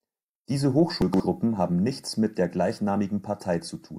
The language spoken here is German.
Diese Hochschulgruppen haben nichts mit der gleichnamigen Partei zu tun.